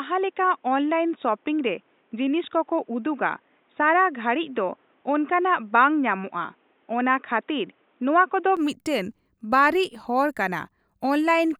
ᱡᱟᱦᱟᱸ ᱞᱮᱠᱟ online shopping ᱨᱮ ᱡᱤᱱᱤᱥ ᱠᱚᱠᱚ ᱩᱫᱩᱜᱟ, ᱥᱟᱨᱟ ᱜᱷᱟᱹᱲᱤᱡ ᱫᱚ ᱚᱱᱠᱟᱱᱟᱜ ᱵᱟᱝ ᱧᱟᱢᱚᱜᱼᱟ ᱾ ᱚᱱᱟ ᱠᱷᱟᱹᱛᱤᱨ ᱱᱚᱣᱟ ᱠᱚᱫᱚ ᱢᱤᱫᱴᱟᱝ ᱵᱟᱹᱲᱤᱡ ᱦᱚᱨ ᱠᱟᱱᱟ ᱚᱱᱞᱟᱭᱤᱱ